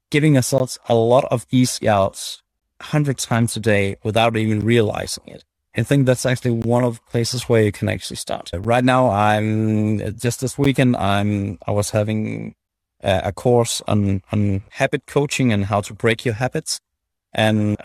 giving ourselves a lot of easy outs hundred times a day without even realizing it. I think that's actually one of the places where you can actually start. Right now, I'm just this weekend. I'm I was having a, a course on on habit coaching and how to break your habits, and